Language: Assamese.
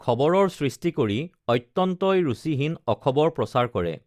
খবৰৰ সৃষ্টি কৰি অত্যন্তই ৰুচীহীন অখবৰ প্ৰচাৰ কৰে